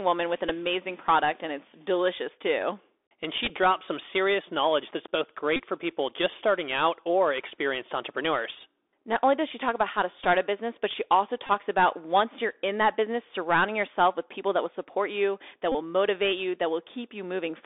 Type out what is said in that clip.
woman with an amazing product and it's delicious too. And she drops some serious knowledge that's both great for people just starting out or experienced entrepreneurs. Not only does she talk about how to start a business, but she also talks about once you're in that business, surrounding yourself with people that will support you, that will motivate you, that will keep you moving